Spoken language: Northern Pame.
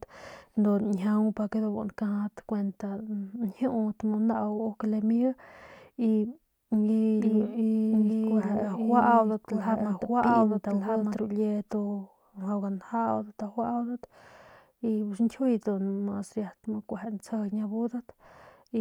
du njiaung pa ke du lkajadat njiu mu nau limie y kueje ajuadat ljau kpint abudat ru liedat du mjau ganjadat y pus ru nkjiuyit du mu kueje ntsjejeñ abudat y